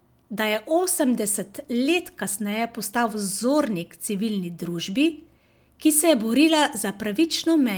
da je osemdeset let kasneje postal vzornik Civilni družbi, ki se je borila za pravično